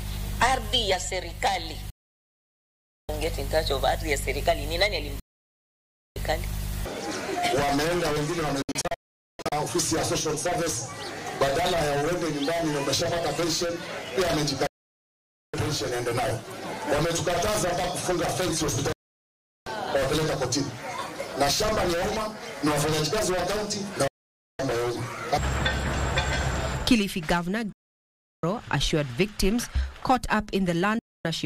ardhi ya serikali person get in touch of ardhi ya serikali? Ni nani alimpatia serikali? Wameenda wengine wameritaya kutoka ofisi ya social service, badala ya uende nyumbani umeshapata pension, pia amejipatia pension aende nayo. Wametukataza hata kufunga fence hospitali wapeleka kotini na shamba ni ya umma, ni wafanyakazi wa kaunti na shamba ya umma. Kilifi Governor Mongaro assured victims caught up in the land ownership